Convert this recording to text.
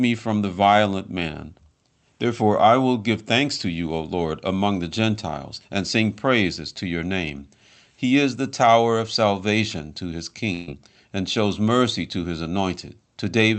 me from the violent man. Therefore, I will give thanks to you, O Lord, among the Gentiles, and sing praises to your name. He is the tower of salvation to his king, and shows mercy to his anointed, to David